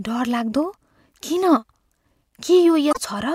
डरलाग्दो? किन? के यो छ र?